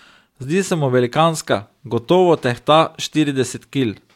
Zdi se mu velikanska, gotovo tehta štirideset kil.